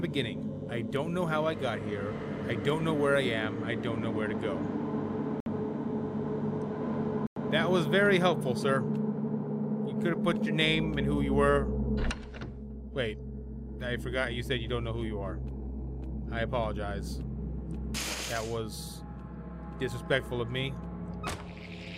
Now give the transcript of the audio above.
the beginning. I don't know how I got here. I don't know where I am. I don't know where to go. That was very helpful, sir. You could have put your name and who you were. Wait, I forgot you said you don't know who you are. I apologize. That was disrespectful of me.